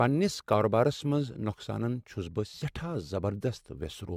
پننس کاربارس منز نقصانن چھس بہٕ سیٹھاہ زبردست ویسروومُت۔